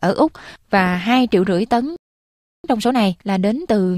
ở Úc và 2 triệu rưỡi tấn trong số này là đến từ